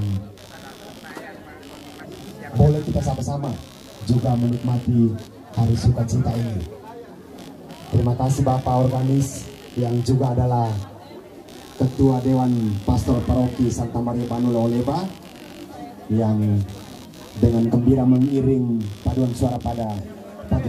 boleh kita sama-sama juga menikmati hari cinta ini. Terima kasih Bapak Organis yang juga adalah Ketua Dewan Pastor Paroki Santa Maria Panula Oleba yang dengan gembira mengiring paduan suara pada pagi